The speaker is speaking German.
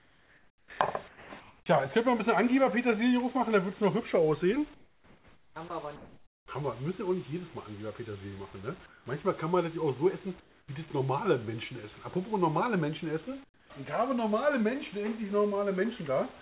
Tja, jetzt könnte man ein bisschen Angeber Petersilie drauf machen, dann würde es noch hübscher aussehen. Haben wir aber nicht. Hammer. Müssen ja auch nicht jedes Mal Angeber-Petersilie machen, ne? Manchmal kann man das ja auch so essen, wie das normale Menschen essen. Apropos normale Menschen essen. Ich habe normale Menschen, endlich normale Menschen da.